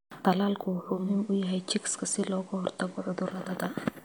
Tallaalku wuxuu muhiim u yahay chicks si looga hortago cudurrada.